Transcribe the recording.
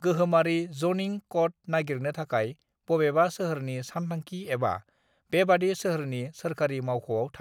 गोहोमारि ज'निंग क'ड नागिरनो थाखाय, बबेबा सोहोरनि सानथांखि एबा बेबादि सोहोरनि सोरखारि मावख'आव